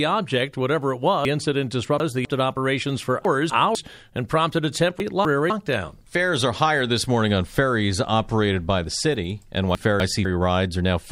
object, whatever it was. The incident disrupted operations for hours and prompted a temporary lockdown fares are higher this morning on ferries operated by the city. NYC ferry rides are now four